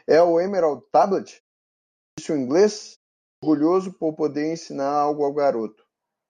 "É o Emerald Tablet?", disse o inglês? orgulhoso por poder ensinar algo ao garoto.